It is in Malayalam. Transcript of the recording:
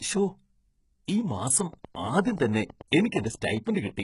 ശ്ശോ! ഈ മാസം ആദ്യംതന്നെ എനിക്കെന്റെ സ്റ്റൈപ്പൻഡ് കിട്ടി!